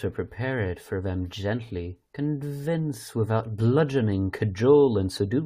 to prepare it for them gently, convince without bludgeoning, cajole and